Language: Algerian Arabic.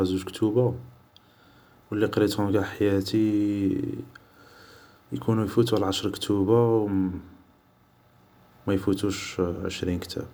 زوج كتوبا ، و اللي قريتهم قاع حياتي يكونو يفوتو العشر كتوبا ، و مايفوتوش عشرين كتاب